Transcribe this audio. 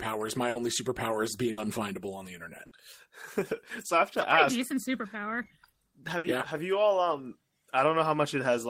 superpowers. My only superpower is being unfindable on the internet. so I have to That's ask. A decent superpower. Have you yeah. have you all um? I don't know how much it has